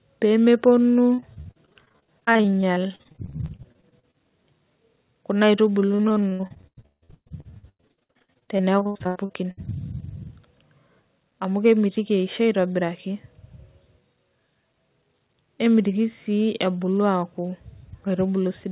pee mepuonu aing'al kuna aitubulu inono teneeku sapuki amu kemitiki ebulu